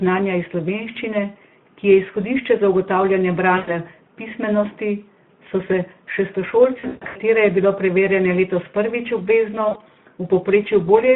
znanja iz slovenščine, ki je izhodišče za ugotavljanje bralne pismenosti, so se šestošolci, za katere je bilo preverjanje letos prvič obvezno, v povprečju bolje